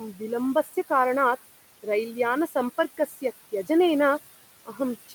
विलम्बस्य कारणात् रैल्यानसम्पर्कस्य त्यजनेन अहं